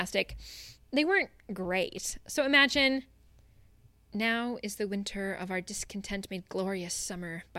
they weren't great. So imagine now is the winter of our discontent made glorious summer by